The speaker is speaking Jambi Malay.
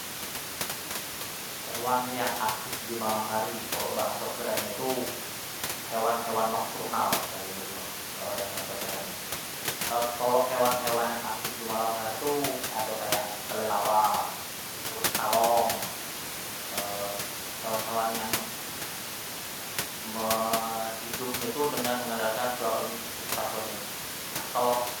Hewan aktif dimalam hari, kalau bahaso keren nyo tu hewan-hewan noktrunal kato nyo tu bang, kalau bahaso kerennyo, kalau hewan-hewan yang aktif dimalam hari tu ado kayak kelelawar, terus kalong hewan-hewan yang me hidupnyo tu dengan mengandalkan suaro ultrasonic, nah kalo